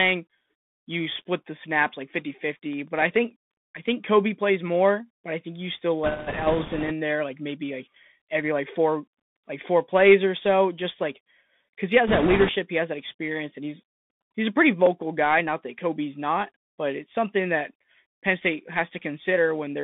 saying you split the snaps like 50 50, but I think I think Kobe plays more, but I think you still let Elsdon in there, like maybe like every like four like four plays or so, just like because he has that leadership, he has that experience, and he's he's a pretty vocal guy. Not that Kobe's not, but it's something that Penn State has to consider when